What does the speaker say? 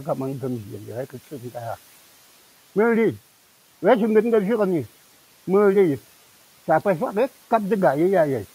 ka gəm vineskai ya? məri rashi ŋənŋə fiŋəni məri ta basakəi kab tə ga iyaye